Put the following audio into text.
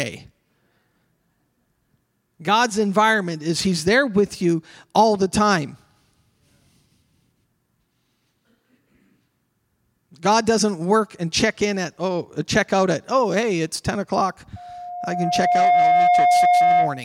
day. God's environment is He's there with you all the time. God doesn't work and check in at, oh, check out at, oh, hey, it's 10 o'clock. I can check out and I'll meet you at 6 in the morning.